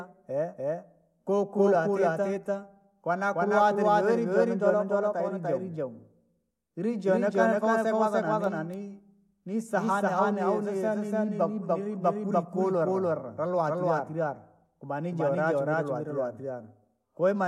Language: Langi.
koo kula atita kwana kulwatiri jo ninjole kuona tairi jo. Ili jonekana fause kwanza nanii, nisahani au ni sasani ni baku niribakuri kulola, lolwa tulyale, kubanijola tuvili lwadia yaani,